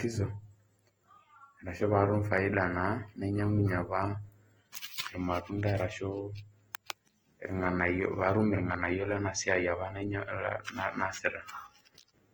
tatizo arashu paatum faida naa nainyang'unye apa irmatunda arashu irng'anayio paatum irng'anayio lena siai apa na naasita.